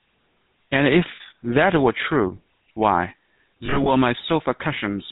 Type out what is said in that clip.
And if that were true — why, there were my sofa cushions